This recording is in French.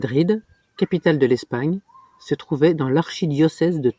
Madrid, capitale de l'Espagne, se trouvait dans l'archidiocèse de